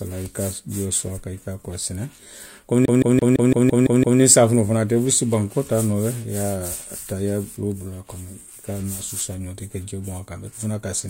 i ka jio soronta, i ka a koo sinaŋ, komiŋ niŋ saafinoo fanaŋ te i bulu, i si bankoo taa noo le, i ye a taa, i ye i buloo bula a kono i ka aniŋ a suusaa ňonti, i ka jio boŋ a kaŋ, wo fanaŋ ka a